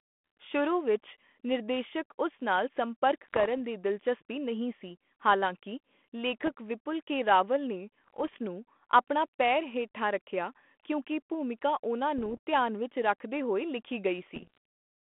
ਸ਼ੁਰੂ ਵਿੱਚ, ਨਿਰਦੇਸ਼ਕ ਉਸ ਨਾਲ ਸੰਪਰਕ ਕਰਨ ਦੀ ਦਿਲਚਸਪੀ ਨਹੀਂ ਸੀ, ਹਾਲਾਂਕਿ ਲੇਖਕ ਵਿਪੁਲ ਕੇ ਰਾਵਲ ਨੇ ਉਸ ਨੂੰ ਆਪਣਾ ਪੈਰ ਹੇਠਾਂ ਰੱਖਿਆ ਕਿਉਂਕਿ ਭੂਮਿਕਾ ਉਹਨਾਂ ਨੂੰ ਧਿਆਨ ਵਿੱਚ ਰੱਖਦੇ ਹੋਏ ਲਿਖੀ ਗਈ ਸੀ।